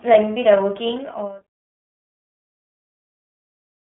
like maybe they are working or their phone is confiscated by their parents so